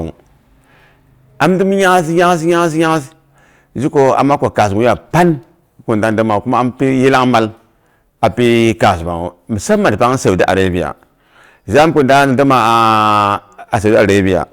Am ndin nyanghas, nyanghas, nyanghas zhiko ama kwa kaas ghya pankha dang kuma ban pi yi langmal a pi kass pangha demawu. Ma- saman pang saudi arabia zam ko dang dom- a saudi arabiya